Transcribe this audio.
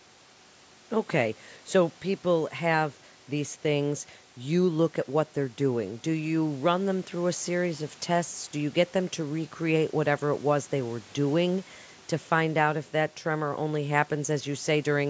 Okay. So people have these things. You look at what they're doing. Do you run them through a series of tests? Do you get them to recreate whatever it was they were doing to find out if that tremor only happens, as you say, during